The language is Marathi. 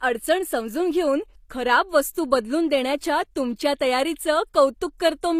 अडचण समजून घेऊन खराब वस्तू बदलून देण्याच्या तुमच्या तयारीचं कौतुक करतो